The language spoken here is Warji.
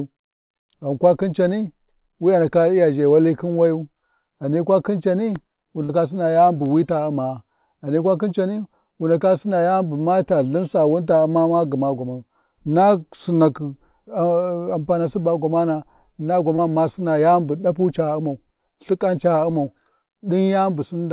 gtan kwa khin wayu, ghani kwa khin cani, Wundaka sina yani bu wi ta Umaa, ghani kwa khin cani, wundaka Sina ma yani bu Lthin sawun ta Umma gma gwamu, na Sinakhi ampanasi ei-ei gwamanaa, na gwamani ma sina yani bu ɗafu ca Umau, Lthikan ca Umau, ɗin yani bu sinni